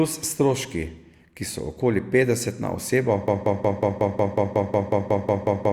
Plus stroški, ki so okoli petdeset na osebo, malo